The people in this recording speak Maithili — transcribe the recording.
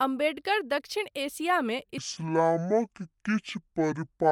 अम्बेडकर दक्षिण एशियामे इस्लामक किछु